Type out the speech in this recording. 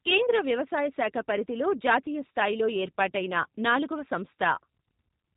కేంద్ర వ్యవసాయ శాఖ పరిధిలో జాతీయ స్థాయిలో ఏర్పాటైన నాలుగవ సంస్థ.